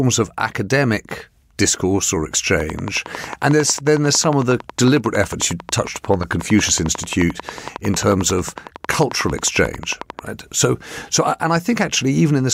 of academic discourse or exchange, and there's then there's some of the deliberate efforts you touched upon the Confucius Institute in terms of cultural exchange right? So, so, and I think actually, even in this